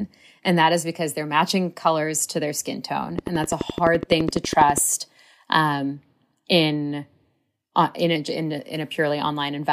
And that is because they're matching colors to their skin tone. And that's a hard thing to trust um, in, uh, in, a, in, a, in, a, purely online